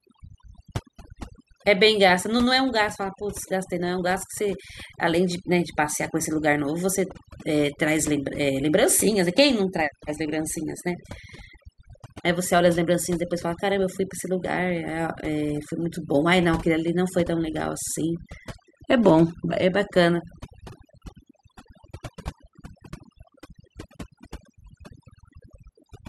É bem gasto. Não, não é um gasto, fala, putz, gastei. Não, é um gasto que você, além de, né, de passear com esse lugar novo, você é, traz lembra- é, lembrancinhas. E quem não traz lembrancinhas, né? Aí você olha as lembrancinhas e depois fala, caramba, eu fui pra esse lugar, é, é, foi muito bom. Ai, não, aquele ali não foi tão legal assim. É bom, é bacana.